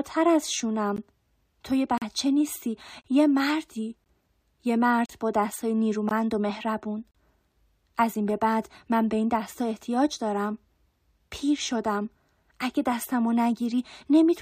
از شونم تو یه بچه نیستی یه مردی یه مرد با دستای نیرومند و مهربون از این به بعد من به این دستا احتیاج دارم پیر شدم اگه دستمو نگیری نمیتونم